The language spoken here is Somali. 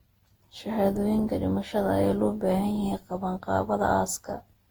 Shahaadooyinka dhimashada ayaa loo baahan yahay qabanqaabada aaska.